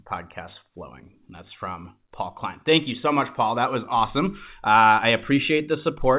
the podcast flowing. And that's from Paul Klein. Thank you so much, Paul. That was awesome. Uh, I appreciate the support